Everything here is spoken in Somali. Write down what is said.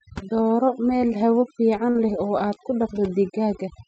Dooro meel hawo fiican leh oo aad ku dhaqdo digaagga.